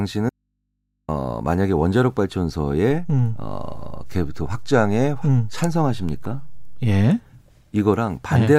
당신은 어 만약에 원자력 발전소에 음. 어 개부터 확장에 음. 찬성하십니까? 예. 이거랑 네. 반대하지